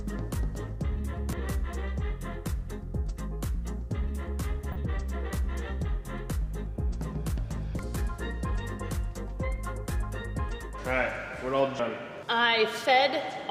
All right, what all did done? I fed